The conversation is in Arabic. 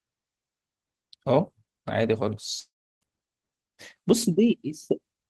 اه عادي خالص بص دي الس-